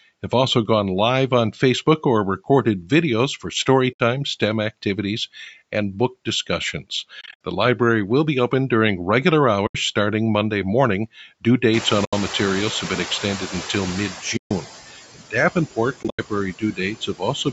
have also gone live on Facebook or recorded videos for storytime, STEM activities, and book discussions. The library will be open during regular hours starting Monday morning. Due dates on all materials have been extended until mid June. In Davenport, library due dates have also